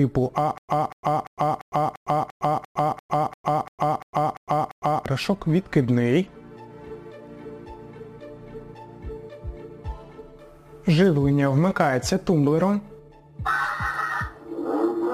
типу АА, іграшок відкидний, живлення вмикається тумблером,